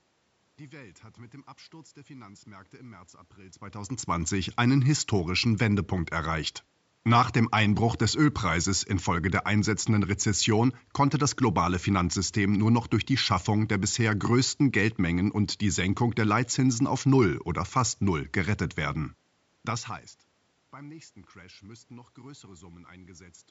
Die Welt hat mit dem Absturz der Finanzmärkte im März-April 2020 einen historischen Wendepunkt erreicht. Nach dem Einbruch des Ölpreises infolge der einsetzenden Rezession konnte das globale Finanzsystem nur noch durch die Schaffung der bisher größten Geldmengen und die Senkung der Leitzinsen auf Null oder fast Null gerettet werden. Das heißt, beim nächsten Crash müssten noch größere Summen eingesetzt